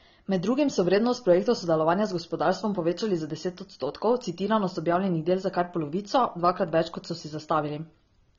Med drugim so vrednost projektov sodelovanja z gospodarstvom povečali za deset odstotkov, citiranost objavljenih del za kar polovico, dvakrat več, kot so si zastavili.